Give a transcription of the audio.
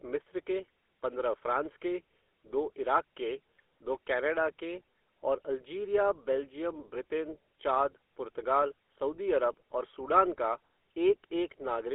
मिस्र के, पंद्रह फ़्रांस के, दो इराक के, दो कॅनाडा के, और Algeria, Belgium, Britain, Chad, Portugal, Saudi Arab, और सूडान का, एक एक नागरिक